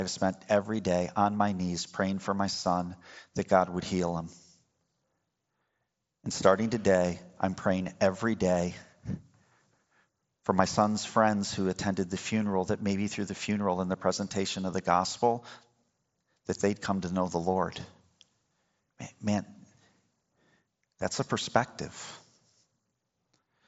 I've spent every day on my knees praying for my son that God would heal him. And starting today, I'm praying every day for my son's friends who attended the funeral, that maybe through the funeral and the presentation of the gospel, that they'd come to know the Lord. Man, that's a perspective.